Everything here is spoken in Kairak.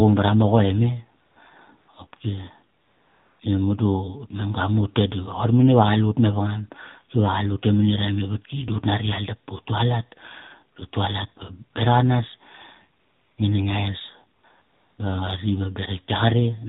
tuqum barama qoe me. Qopki, i mudu ut mem ga mu ut te di qoir mani ve qalut mavangam. Ki va qalut te mani retk amivatki da ut nari aldap ba u tualat, da ut tualat va berak anas, ngi na ngia es. Ba qari va berak gia qare